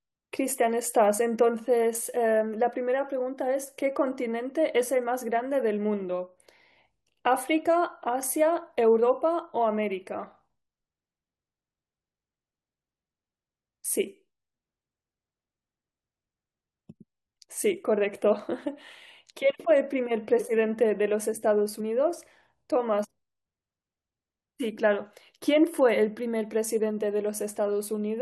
Cristian, estás. Entonces, em, la primera pregunta es, ¿qué continente es el más grande del mundo? ¿África, Asia, Europa o América? Sí, sí, correcto. ¿Quién fue el primer presidente de los Estados Unidos? Thomas, sí, claro. ¿Quién fue el primer presidente de los Estados Unidos?